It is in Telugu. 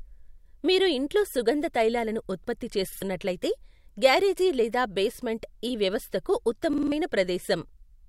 మీరు ఇంట్లో సుగంధ తైలాలను ఉత్పత్తి చేస్తున్నట్లయితే, గ్యారేజీ లేదా బేస్మెంట్ ఈ వ్యవస్థకు ఉత్తమమైన ప్రదేశం.